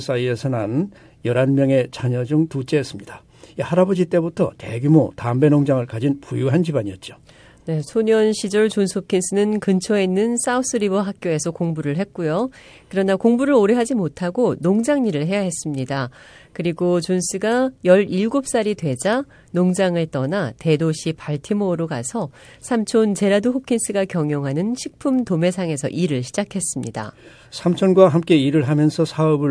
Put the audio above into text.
사이에서 난 11명의 자녀 중 둘째였습니다. 이 할아버지 때부터 대규모 담배 농장을 가진 부유한 집안이었죠. 네, 소년 시절 존 소킨스는 근처에 있는 사우스리버 학교에서 공부를 했고요. 그러나 공부를 오래 하지 못하고 농장 일을 해야 했습니다. 그리고 존스가 17살이 되자 농장을 떠나 대도시 발티모어로 가서 삼촌 제라드 호킨스가 경영하는 식품 도매상에서 일을 시작했습니다. 삼촌과 함께 일을 하면서 사업을